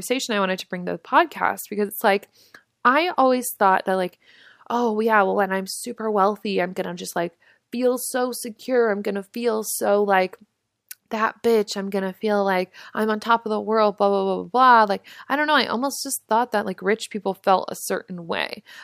conversation I wanted to bring to the podcast because it's like, I always thought that, like, oh, yeah, well, when I'm super wealthy, I'm going to just like feel so secure. I'm going to feel so like, that bitch. I'm going to feel like I'm on top of the world, blah, blah, blah, blah, blah. Like, I don't know. I almost just thought that like rich people felt a certain way,